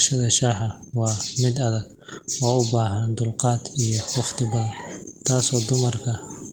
shaaha waa mid adag oo u baahan dulqaad iyo waqti badan, taasoo dumarka